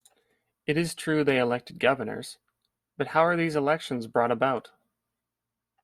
It is true they elected governors; but how are these elections brought about?